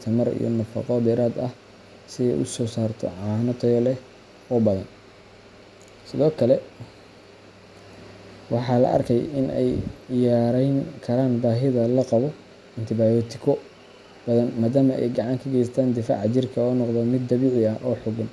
tamar iyo nafaqo dheeraad ah si ay u soo saarto caano tayo leh oo badan. Sidoo kale, waxaa la arkay in ay yarayn karaan baahida loo qabo antibiyootiko badan, maadaama ay gacan ka geystaan difaaca jirka oo noqda mid dabiici ah oo xooggan.